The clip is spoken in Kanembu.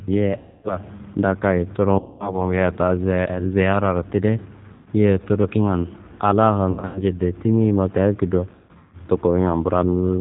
Yeyi da kayi tudu nguro abanguyian ta ze- ziyararo tide yeyi tudu kikan alakanga jedetine nuwa, wote akedo tuku ingan bral